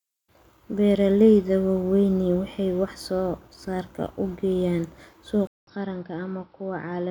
Beeralayda waaweyni waxay wax soo saarka u geeyaan suuqa qaranka ama kuwa